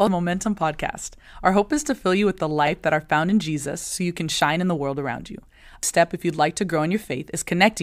Welcome Momentum Podcast. Our hope is to fill you with the light life that are found in Jesus so you can shine in the world around you. A step if you'd like to grow in your faith is connecting